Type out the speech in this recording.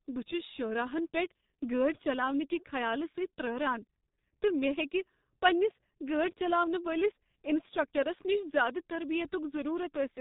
بہٕ چھس شاہراہن پیٹھ گٲڑۍ چلاونٕکہِ خیال سۭتۍ ترٛہران، تہٕ مےٚ ہیٚکہ پننس گٲڑۍ چلاونہٕ وٲلس انسٹرکٹرس نش زیٛادٕ تربیتک ضروٗرت ٲستھ۔